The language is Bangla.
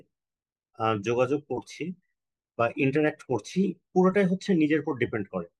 আহ, যোগাযোগ করছি বা ইন্টারাক্ট করছি পুরোটাই হচ্ছে নিজের উপর ডিপেন্ড করে